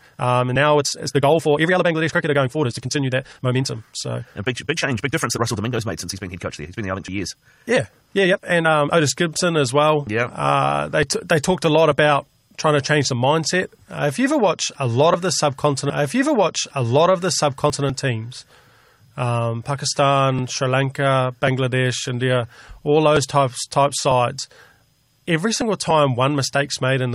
um, and now it's, it's the goal for every other Bangladesh cricketer going forward is to continue that momentum. So a big big change, big difference that Russell Domingo's made since he's been head coach there. He's been there, I think, two years. Yeah, yeah, yep, and um, Otis Gibson as well. Yeah, uh, they t- they talked a lot about trying to change the mindset. Uh, if you ever watch a lot of the subcontinent teams, um, Pakistan, Sri Lanka, Bangladesh, India, all those types type sides, every single time one mistake's made in